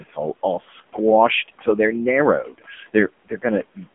this hole, all squashed. So they're narrowed. They're they're going to be